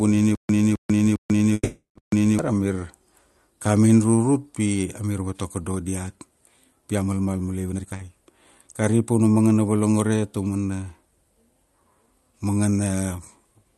nina i amir kam in rurut pi amir vatokodo diat, pi a malmal mule i vana rikai. Kari pa u na mangana volongore taumana mangana